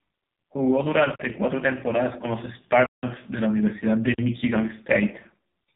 Jugó durante cuatro temporadas con los "Spartans" de la Universidad de Michigan State.